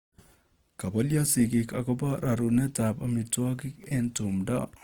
Kopolyo sigik akopo rerunet ap amitwokik eng tumdo